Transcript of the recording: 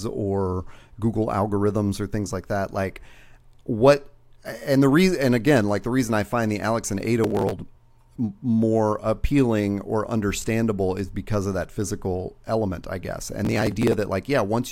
or Google algorithms or things like that. Like what and the reason, and again, like the reason I find the Alex and Ada world more appealing or understandable is because of that physical element, I guess. And the idea that like, yeah, once